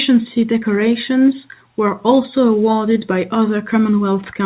Efficiency Decorations were also awarded by other Commonwealth